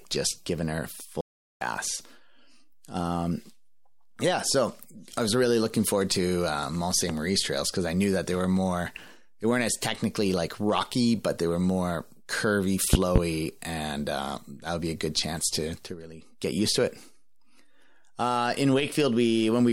just giving her full gas. Um, yeah, so I was really looking forward to uh, Mont Saint Marie trails because I knew that they were more, they weren't as technically like rocky, but they were more curvy, flowy, and uh, that would be a good chance to to really get used to it. Uh, in Wakefield, we when we